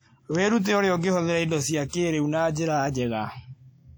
Wĩrute ũrĩa ũngĩhũthĩra indo cia kĩĩrĩu na njĩra njega.